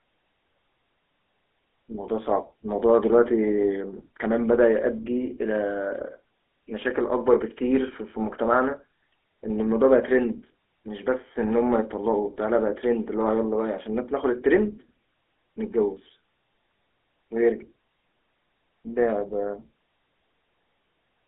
الموضوع صعب الموضوع دلوقتي كمان بدأ يؤدي إلى مشاكل أكبر بكتير في في مجتمعنا إن الموضوع بقى ترند مش بس إن هم يطلقوا بتاع لا بقى ترند اللي هو يلا بقى عشان ناخد الترند نتجوز ويرجع ده ده